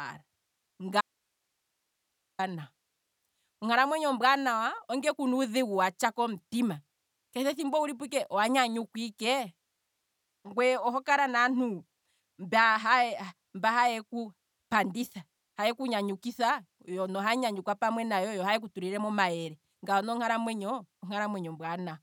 waala, ngano ombwaanawa, onkalamwenyo ombwaanawa. onge kuna tsha uudhigu watsha komutima, ngweye oho kala naantu mba haye kupanditha, haye ku nyanyukitha, ngweye oho nyanyikwa pamwe nayo, haye ku tu lilemo omayele, ngano onkalamwenyo ombwanawa,